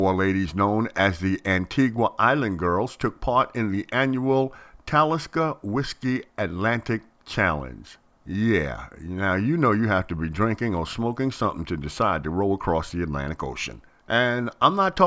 four ladies, known as the Antigua Island Girls, took part in the annual Talisker Whiskey Atlantic challenge. Yeah, now you know you have to be drinking or smoking something to decide to row across the Atlantic Ocean. And I'm not